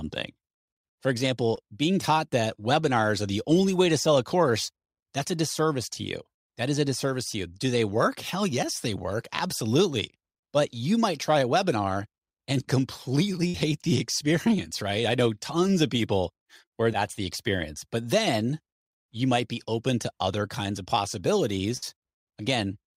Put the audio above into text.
something. For example, being taught that webinars are the only way to sell a course, that's a disservice to you. That is a disservice to you. Do they work? Hell yes, they work. Absolutely but you might try a webinar and completely hate the experience, right? I know tons of people where that's the experience, but then you might be open to other kinds of possibilities, again,